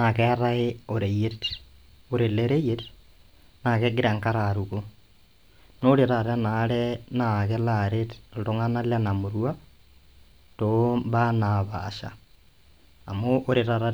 naa keetae oreyiet ore ele reyiet naa kegira enkare aruko nore taata ena are naa kelo aret iltung'anak lenamurua tombaa napaasha amu ore taata